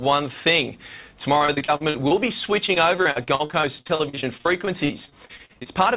one thing. Tomorrow, the government will be switching over our Gold Coast television frequencies. It's part of